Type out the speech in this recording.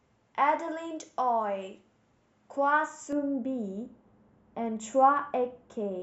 Adeline Ooi Kwa Soon Bee and Chua Ek Kay